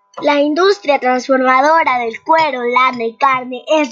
La industria transformadora del cuero, lana y carne es